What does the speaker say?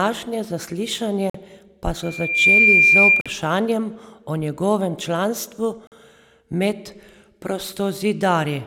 Današnje zaslišanje pa so začeli z vprašanjem o njegovem članstvu med prostozidarji.